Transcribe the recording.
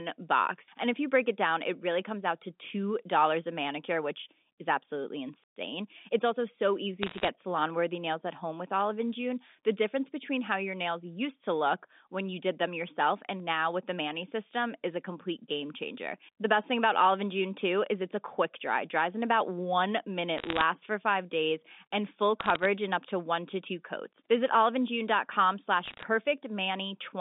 inks which is salon it's also so easy to get سلانوری home with Olive and June the difference between ہیو your نوز so look when you جد دم yourself and know what a mani system is a complete game changer the best about Olive and June اوکھ جائے فلورڈ اٹ Olive and June dot com ساش pack مینی ٹھوانی